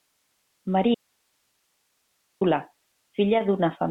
Maria Tula, filla d'una